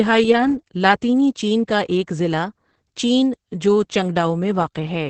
شیہائآن لاطینی چین کا ایک ضلع چین جو چنگڈاؤ میں واقع ہے۔